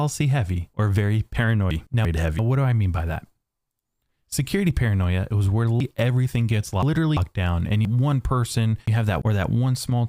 policy heavy or very paranoid heavy. Now, what do I mean by that? Security paranoia it was where literally everything gets locked down, and you have that one person or that one small